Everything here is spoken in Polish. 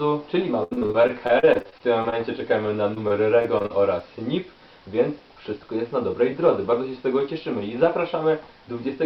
czyli mamy numer KRS. W tym momencie czekamy na numer REGON oraz NIP, więc wszystko jest na dobrej drodze. Bardzo się z tego cieszymy i zapraszamy